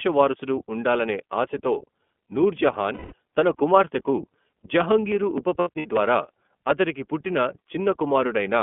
వారసుడు ఉండాలనే ఆశతో, నూర్జహాన్ తన కుమార్తెకు, జహాంగీరు ఉపపత్ని ద్వారా అతడికి పుట్టిన చిన్న కుమారుడైన